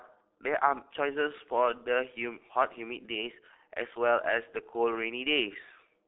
there are choices for the hot humid days as well as the cold rainy days